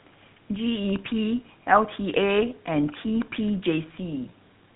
G E P L T A and T P J C